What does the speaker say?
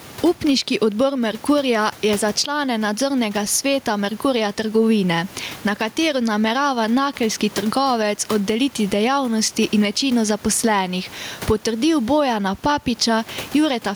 Upniški odbor Merkurja je za člane nadzornega sveta Merkurja Trgovine, na katero namerava nakelski trgovec oddeliti dejavnosti in večino zaposlenih, potrdil Bojana Papiča, Jureta